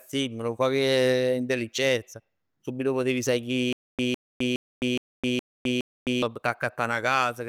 cazzimm, nu poc 'e intelligenza, subito potiv saglì p' t'accattà 'na cas, ch'